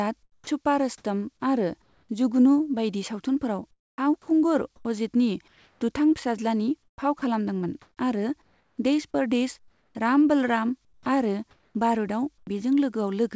'छुपा रुस्तम' आरो 'जुगनु' बायदि सावथुनफोराव फावखुंगुर अजीतनि दुथां फिसाज्लानि फाव खालामदोंमोन आरो 'देश परदेश', 'राम बलराम' आरो 'बारूद'आव बिजों लोगोआव लोगो